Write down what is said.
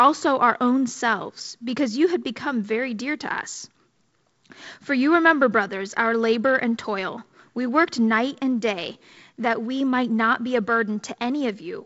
also our own selves, because you had become very dear to us. For you remember, brothers, our labor and toil. We worked night and day that we might not be a burden to any of you